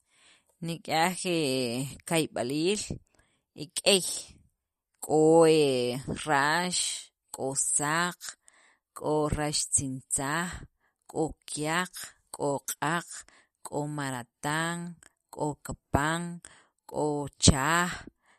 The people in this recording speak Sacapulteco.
Nik'yaj he kayb'aliil e k'ey, k'o he rax, k'o saq, k'o raxtzintzaj, k'o kyaq, k'o q'aq, k'o maratan, k'o kapan, k'o chaj,